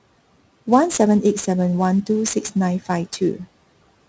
one seven eight seven one two six nine five two